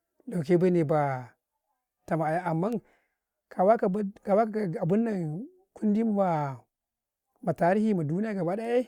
lauke bay ne baa tama ayam, amman kawa ka kundu ma tarihi ma duniya ga ba waji